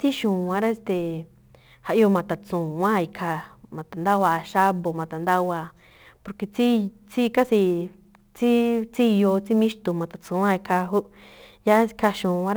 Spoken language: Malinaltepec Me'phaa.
tsí xu̱wán rá, ste̱e̱, jaꞌyoo ma̱ta̱tsu̱wáa̱n ikhaa̱, ma̱ta̱ndáwáa̱ xábo̱, ma̱ta̱ndáwáa̱. Porque tsí, casi̱i̱i̱ tsíí, tsíyoo tsí míxtu̱u̱n ma̱ta̱tsu̱wáan ikhaa júꞌ. Yáá ikhaa xu̱wán